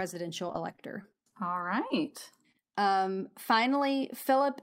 presidential elector. All right. Um, finally, Philip